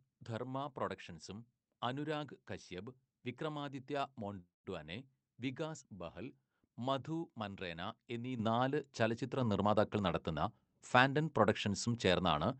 ധർമ്മ പ്രൊഡക്ഷൻസും അനുരാഗ് കശ്യപ്, വിക്രമാദിത്യ മോണ്ട്വാനെ, വികാസ് ബഹൽ, മധു മൻറേന എന്നീ നാല് ചലച്ചിത്ര നിർമ്മാതാക്കൾ നടത്തുന്ന ഫാൻ്റം പ്രൊഡക്ഷൻസും ചേർന്നാണ്